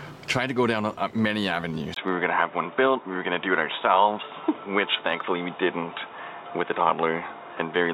tried to go down uh, many avenues. We were going to have one built, we were going to do it ourselves, which thankfully we didn't with the toddler and very